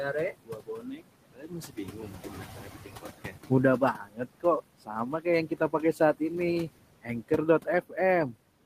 Jare, gua Boneng. Kalian masih bingung gimana cara bikin podcast? Mudah banget kok, sama kayak yang kita pakai saat ini, anchor.fm.